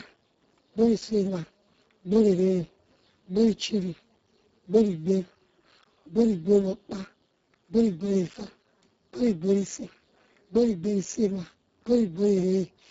igoru serua goru ere gboru chiri goru igbe igoru gorua okpa igoru goru eva gboru gorua ise gbo gbore iserua gbor gorua ere